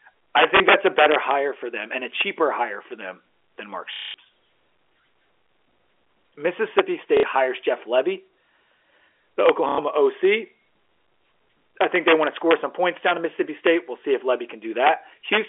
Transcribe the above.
I think that's a better hire for them and a cheaper hire for them than Mark Stoops. Mississippi State hires Jeff Lebby, the Oklahoma OC. I think they want to score some points down to Mississippi State. We'll see if Lebby can do that. Houston